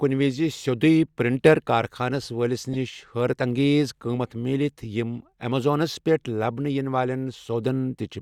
کنہِ وِز سیٚوٚدُے پرٛنٛٹر کارخانہٕ وٲلِس نِش حٲرت اَنٛگیز قۭمت مِلِتھ یِم ایمیزونس پٮ۪ٹھ لبنہٕ یِنہٕ والٮ۪ن سودَن تہِ چھِ